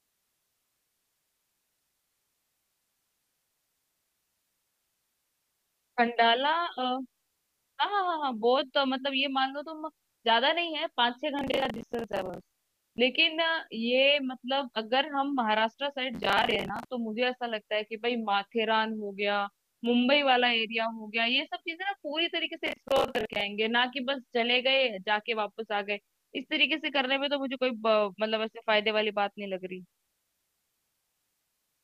खंडाला हाँ हाँ हाँ हाँ, बहुत तो मतलब ये मान लो तुम ज्यादा नहीं है पाँच छह घंटे का डिस्टेंस है बस लेकिन अ, ये मतलब अगर हम महाराष्ट्र साइड जा रहे हैं ना तो मुझे ऐसा लगता है कि भाई माथेरान हो गया मुंबई वाला एरिया हो गया ये सब चीजें ना पूरी तरीके से एक्सप्लोर करके आएंगे ना कि बस चले गए जाके वापस आ गए इस तरीके से करने में तो मुझे कोई ब- मतलब ऐसे फायदे वाली बात नहीं लग रही